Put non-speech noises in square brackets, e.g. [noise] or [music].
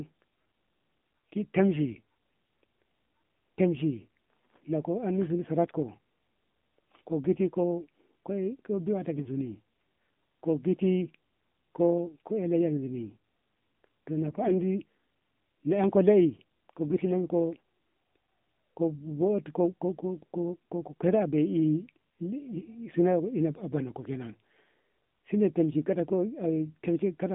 ki tamshi- tamshi na go na zuko sara ko giti ko ey ko zoni ko giti ko ka ey layya ka zoni kona ko andi na en ko lai ko giti nonko ko [hesitation] kara abei suna suna abunon kokenan shine tamshi kaga